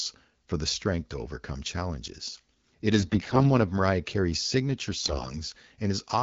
for the strength to overcome challenges. It has become one of Mariah Carey's signature songs and is